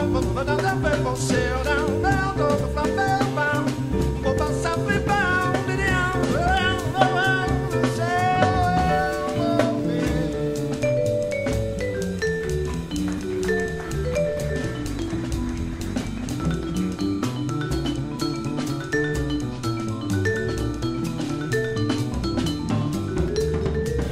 But I'm